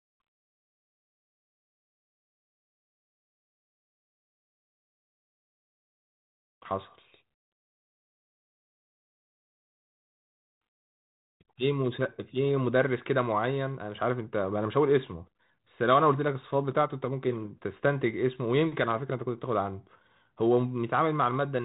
حصل في مس... في مدرس كده معين انا مش عارف انت انا مش هقول اسمه بس لو انا قلت لك الصفات بتاعته انت ممكن تستنتج اسمه ويمكن على فكره انت كنت بتاخد عنه هو بيتعامل مع الماده ان